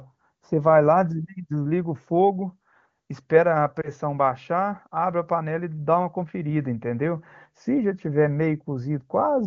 Você vai lá, desliga, desliga o fogo, espera a pressão baixar, abre a panela e dá uma conferida, entendeu? Se já tiver meio cozido, quase